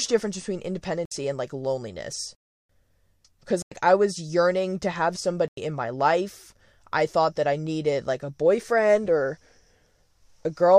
difference between independency and like loneliness. Cause like I was yearning to have somebody in my life. I thought that I needed like a boyfriend or a